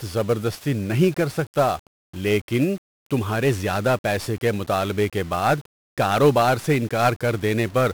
زبردستی نہیں کر سکتا، لیکن تمہارے زیادہ پیسے کے مطالبے کے بعد کاروبار سے انکار کر دینے پر